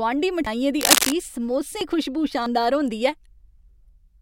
गुआंढी मठैइयें दी हट्टी समोसें दी खुशबू शानदार होंदी ऐ।